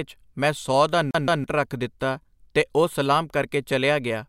'ਚ ਮੈਂ ਸੌ ਦਾ ਨੋਟ ਰੱਖ ਦਿੱਤਾ ਤੇ ਉਹ ਸਲਾਮ ਕਰਕੇ ਚਲਿਆ ਗਿਆ.